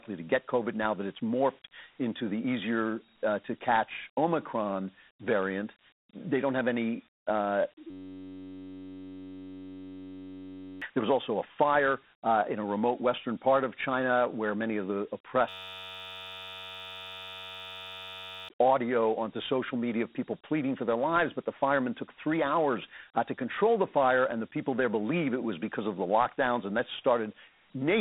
to get COVID now that it's morphed into the easier uh, to catch Omicron variant. They don't have any uh, There was also a fire uh, in a remote western part of China where many of the oppressed audio onto social media of people pleading for their lives, but the firemen took three hours uh, to control the fire, and the people there believe it was because of the lockdowns, and that started